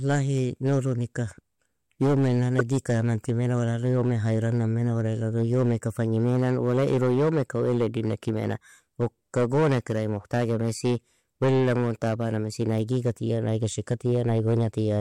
والله noron ika, yomenana dika amantimaina, wala iri yomin hayra namaina, wala iron yomeaka fagnymainan, wala iron yomeaka weala edig nekimainna. Ukka gona kira ai mohtaga mesi, welelan gon tabana mesi, nayg igatiya? Nayga shekatiya? Nayg ognatiya